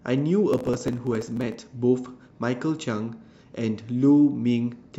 I knew A Person Who has Met Both Michael Chiang and Lu Ming